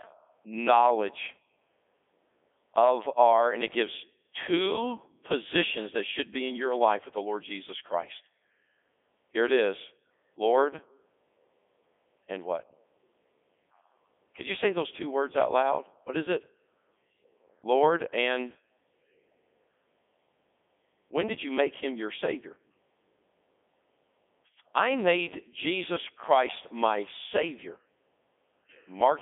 Knowledge of our, and it gives two positions that should be in your life with the Lord Jesus Christ. Here it is Lord and what? Could you say those two words out loud? What is it? Lord and when did you make him your Savior? I made Jesus Christ my Savior March